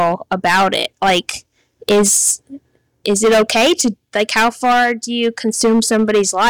about it like is is it okay to like how far do you consume somebody's